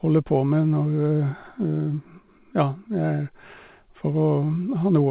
holde på med når ja jeg for å ha noe